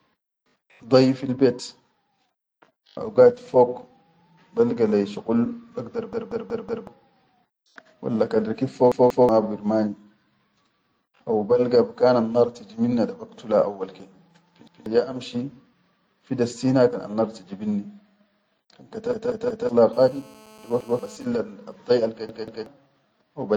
dai fil bel haw aid fok, balga lai shuqul bagdar barkab foga walla kan rikib foga kula ma birmani, haw balga bikan annar tiji minna da baktula, awwal ke finshan ya amshi fi dassina kan annar tijinitni, kan katalta min asila qadi, dugo kan basillan dai algadim haw